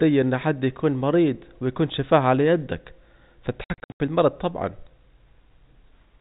ديه ان حد يكون مريض ويكون شفاه على يدك، فالتحكم في المرض طبعا